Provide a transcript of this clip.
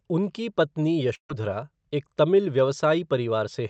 उनकी पत्नी यशोधरा एक तमिल व्यवसायी परिवार से